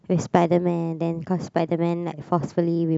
with SpiderMan then cause SpiderMan like forcefully